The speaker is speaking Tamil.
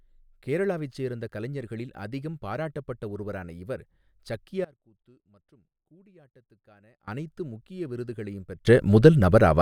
கேரளாவைச் சேர்ந்த கலைஞர்களில் அதிகம் பாராட்டப்பட்ட ஒருவரான இவர், சக்யார் கூத்து மற்றும் கூடியாட்டத்துக்கான அனைத்து முக்கிய விருதுகளையும் பெற்ற முதல் நபராவார்.